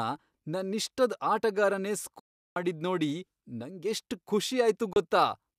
ನನ್ನಿಷ್ಟದ್ ಆಟಗಾರನೇ ಸ್ಕೋರ್ ಮಾಡಿದ್ನೋಡಿ ನಂಗೆಷ್ಟ್ ಖುಷಿ ಆಯ್ತು ಗೊತ್ತಾ,